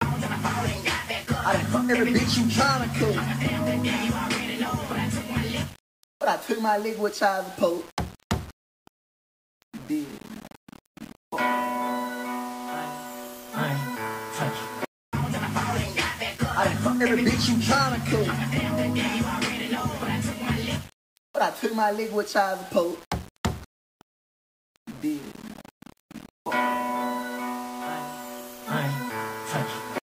I fuck every bitch you tryna cool. But I took my lick with Child's Pope. Did it and got off my screen. Fuck. I done fucked every bitch you tryna cool. But I took my lick with Child's Pope. Did it and got off my screen. Fuck.